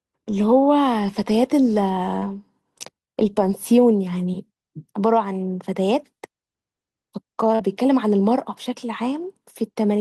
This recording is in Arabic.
اللي هو فتيات ال- البانسيون يعني عبارة عن فتيات ك- بيتكلم عن المرأة بشكل عام في الثمانينات